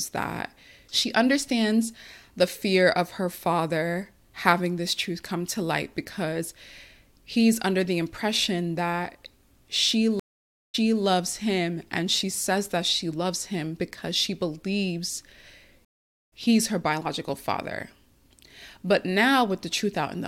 that she understands the fear of her father having this truth come to light because he's under the impression that she loves him and she says that she loves him because she believes he's her biological father. But now, with the truth out in the